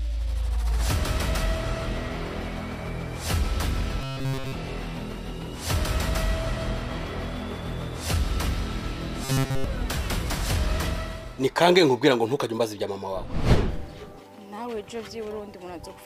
ni kange nkubwira ngo ntukajye umbaza ibya mama wawe nawe ejo byibura undi muntu adufasha